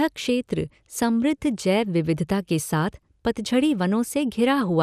क्षेत्र समृद्ध जैव विविधता के साथ पतझड़ी वनों से घिरा हुआ